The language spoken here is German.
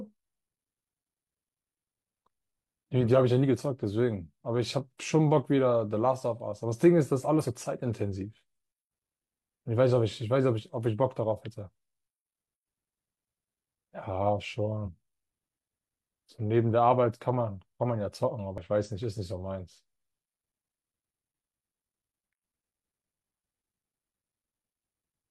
du? Die, die habe ich ja nie gezockt, deswegen. Aber ich habe schon Bock wieder The Last of Us. Aber das Ding ist, das ist alles so zeitintensiv. Ich weiß, ob ich, ich weiß, ob ich, ob ich Bock darauf hätte. Ja, schon. So neben der Arbeit kann man, kann man ja zocken, aber ich weiß nicht, ist nicht so meins.